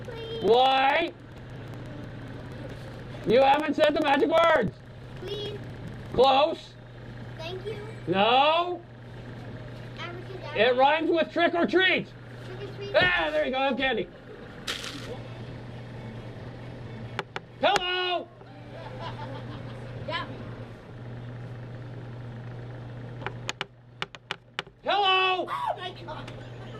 please. Why? You haven't said the magic words. Please. Close. Thank you. No. It rhymes with trick or treat. Trick or treat. Ah, there you go. Have candy. Hello. Yeah. Hello. Oh my god.